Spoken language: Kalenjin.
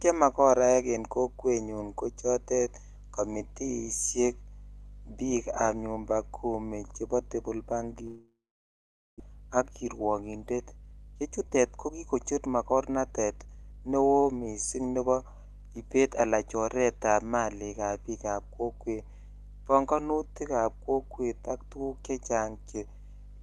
che magoraek en kokwet nyun ko chotrt komitiishek bik ab nyumbakimi chebo tebolbang ak kiwokindet ne chutet ko kikochtun magornatet neo missing nebo ibet ala choret ab malik ab bik ab kokwet bongonuyik ab kokwet ak tuguk chechang chekibu